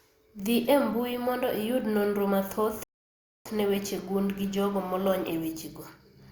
. Dhi e mbui mondo iyud nonro mathoth ne weche gund gi jogo molony e weche go